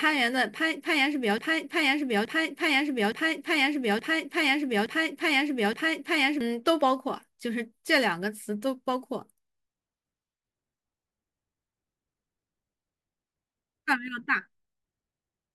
攀岩的攀攀岩是比较嗯，都包括，就是这两个词都包括，范围要大，